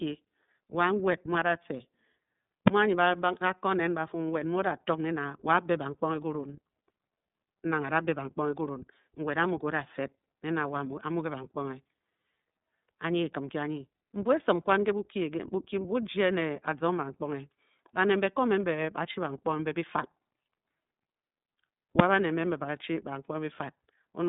key wan awel mu ara ter Nena wa be ban pkonge bolu inwale wa omoli ban pkonge eh ayi be kan inko ayel imaman le boki boki imbole azong beuk pkonge etue ba'nel imbe mba chi ban pkoner bafal wa ba'nel mbe mine chi